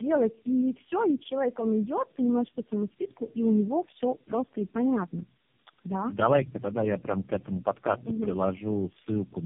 сделать, и все, и человек, он идет, понимаешь, по своему списку, и у него все просто и понятно. Да. Давай-ка тогда я прям к этому подкасту угу. приложу ссылку